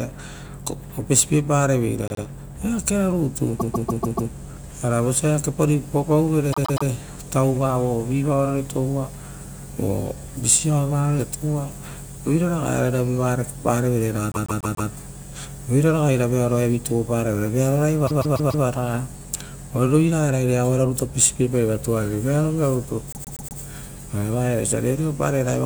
opesi piepa reveira, varakeara rutu earaga vosa eakepa ruipauve tauva vo viva roia toua oo visi aoo varoia toua roira raga era ira vearoa ia vi, tovoparevere, ora roira era iraia. Auero rutu opesipiepaiveira tuariri vearovira rutu, eva iava osia reoreopa rai eva iava